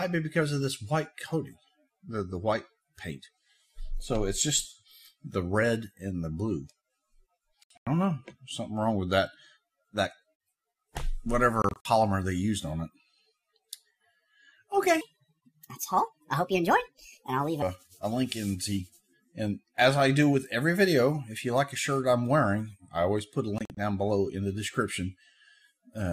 might be because of this white coating, the the white paint. So it's just the red and the blue. I don't know. something wrong with that that whatever polymer they used on it. Okay, that's all. I hope you enjoyed, and I'll leave a, a link in the and as I do with every video, if you like a shirt I'm wearing, I always put a link down below in the description. Uh,